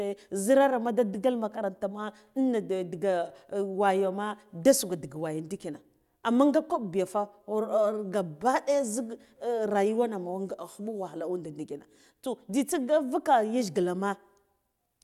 zirarama ndi digal makaranta ma ina da dige wayo ma ndi sugo ndik waya ndikina amma nga kwab biyafa khir ir gabbaɗuja zik rayuwana ma an khuju wahala nde ndikina toh jzitsa nga vuka yajgila ma